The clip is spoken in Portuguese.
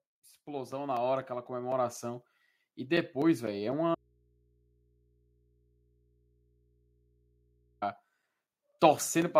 explosão na hora, aquela comemoração. E depois, velho, é uma ficar torcendo para